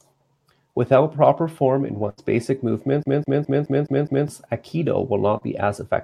Without proper form in one's basic movements one's aikido will not be as effective.